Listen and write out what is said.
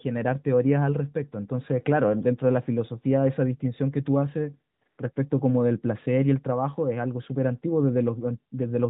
generar teorías al respecto. Entonces, claro, en- dentro de la filosofía, esa distinción que tú haces respecto como del placer y el trabajo es algo súper antiguo, desde los, desde los